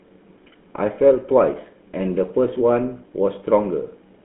I felt twice and the first one was stronger